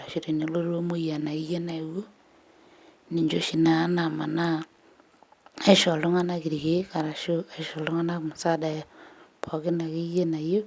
ashu tenelotu emoyian akeyie naewuo ninche oshi naa namanaa aisho iltung'anak irkeek arashu aisho iltung'anak musaada eh pookin akeyie nayieu